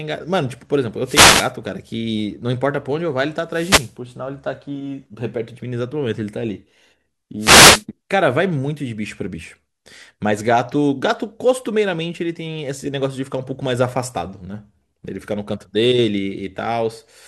gato, mano, tipo, por exemplo, eu tenho um gato, cara, que não importa pra onde eu vá, ele tá atrás de mim. Por sinal, ele tá aqui perto de mim no exato momento, ele tá ali. E, cara, vai muito de bicho pra bicho. Mas gato, gato costumeiramente ele tem esse negócio de ficar um pouco mais afastado, né? Ele fica no canto dele e tal.